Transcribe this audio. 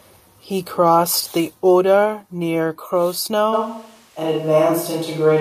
He crossed the Oder near Krosno and advanced into Greater